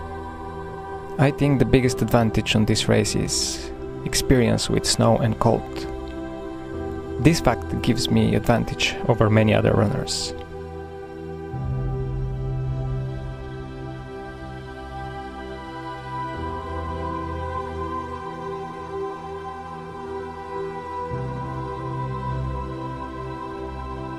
I think the biggest advantage on this race is experience with snow and cold. This fact gives me advantage over many other runners.